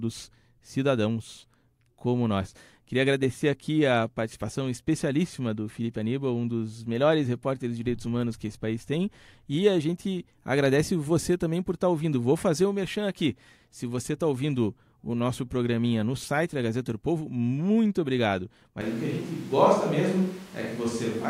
todos cidadãos como nós. Queria agradecer aqui a participação especialíssima do Felipe Aníbal, um dos melhores repórteres de direitos humanos que esse país tem. E a gente agradece você também por estar tá ouvindo. Vou fazer o um merchan aqui. Se você está ouvindo o nosso programinha no site da Gazeta do Povo, muito obrigado. Mas o que a gente gosta mesmo é que você vai